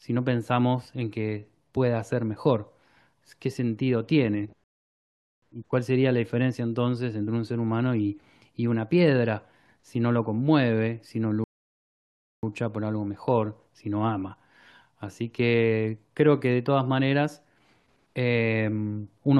si no pensamos en que pueda ser mejor? ¿Qué sentido tiene? ¿Y cuál sería la diferencia entonces entre un ser humano y, y una piedra si no lo conmueve, si no lucha por algo mejor, si no ama? Así que creo que de todas maneras, eh, uno